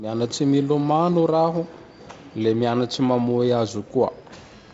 Miantse milomano raho, le mianatse mamoy azo koa!